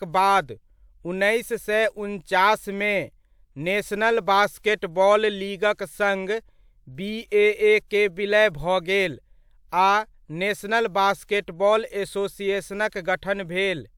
बाद, उन्नैस सए उनचासमे, नेशनल बास्केटबॉल लीगक सङ्ग बीएए के विलय भऽ गेल आ नेशनल बास्केटबॉल एसोसिएशनक गठन भेल।